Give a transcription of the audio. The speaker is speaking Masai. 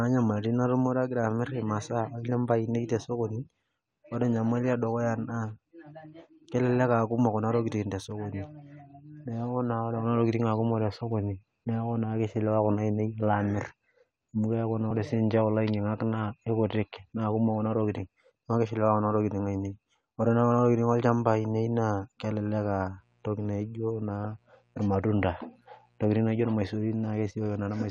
nyamalitin naima agira amir masaa ainei tosokoni ore enyamali edukuya na kelelek aakumok kuna tokitin tosokoni amu keaku sinye ore kulo ainyak kutik na kumok kuna tokitin na ore kuna tokitin olchamba lai na kelelek em naijo irmatunda ntokitin naijo irmaisurin ore